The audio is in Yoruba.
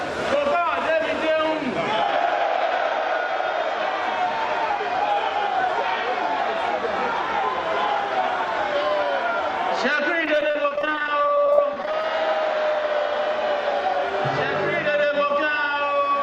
Shall we do